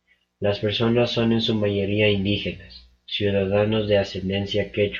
Las personas son en su mayoría indígenas, ciudadanos de ascendencia quechua.